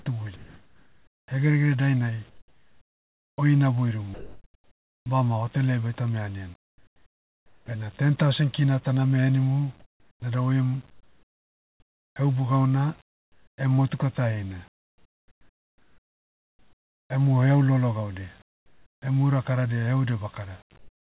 natugu ida. Hegeregere dainai, oi na boirimu, bama hotele ai baitame anian. Bena ten thousand kina ta name henimu, nada oem, heubu gauna, em motuka ta heina, emu heau loalo gaudia. Emu ura karadia heaudia bakara.